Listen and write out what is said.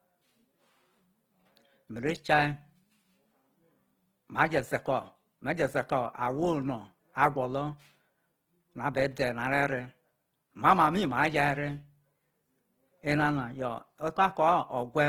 mere kia maje ze ko̠ ahwo no egwo̠lo̠ no̠ a be dai no̠ a be re mai o ma mi ma re je ri re, enana yo ekako̠ ogwere